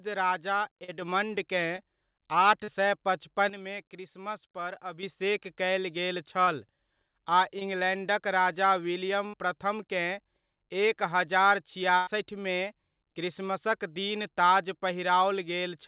राजा एडमंडकेँ आठ सए पचपनमे क्रिसमस पर अभिषेक कयल गेल छल आ इंग्लैंडक राजा विलियम प्रथमकेँ एक हजार छिआसठिमे क्रिसमसक दिन ताज पहिराओल गेल